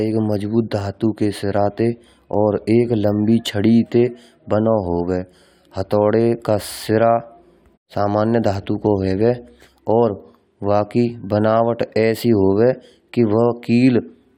एक मजबूत धातु के शिरा ते और एक लम्बी छड़ी ते बना होवे। हथौड़े का शिरा सामान्य धातु का हेवे और वाकी बनावट ऐसी होवे कि वह कील